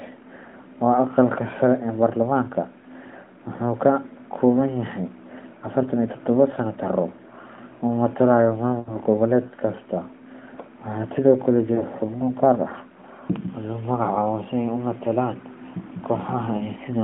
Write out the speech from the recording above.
waa aqalka sare ee baarlamaanka, wuxuuna ka kooban yahay afartan iyo todoba senataro oo matalaya ismaamul goboleed kasta. Waxaa sidoo kale jira xubno gaar ah oo la magacaabo si ay u matalaan kooxaha ay sida